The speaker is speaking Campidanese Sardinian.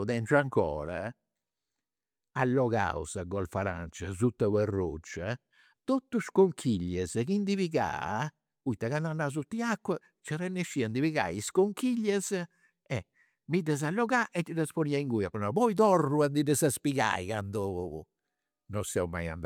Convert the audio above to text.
tengiu 'ncora allogaus a Golfo Aranci, asuta a una roccia, totus is conchiglias chi ndi pigau, poita candu andau asut'i acua nci arrennescia a ndi pigai is conchiglias, mi ddas e ndi ddas ponia inguni, apu nau, poi torru a ddi nd'as pigai candu. Non seu mai